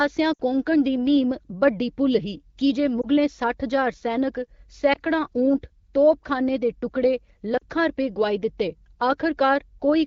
आसेया कोंकण दी म्हीम बड्डी भुल्ल ही की जे मुगलें सट्ठ ज्हार सैनक, सैकड़ां ऊँट, तोपखाने दे टुकड़े, लक्खां रपे गोआई दित्ते, आखरकार कोई